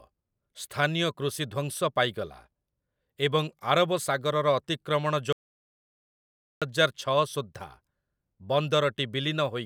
ସ୍ଥାନୀୟ କୃଷି ଧ୍ୱଂସ ପାଇଗଲା ଏବଂ ଆରବ ସାଗରର ଅତିକ୍ରମଣ ଦୁଇହଜାର ଛଅ ସୁଦ୍ଧା ବନ୍ଦରଟି ବିଲୀନ